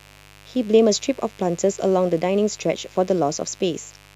he blamed A strip of planters along the dining stretch for the loss of space